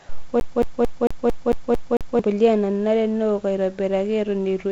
Ore empulia nenare neoku aitobiraki eton eitu